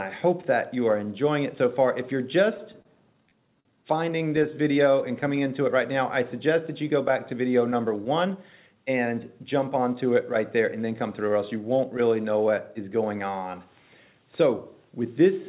I hope that you are enjoying it so far. If you're just finding this video and coming into it right now, I suggest that you go back to video number one and jump onto it right there and then come through or else you won't really know what is going on. So with this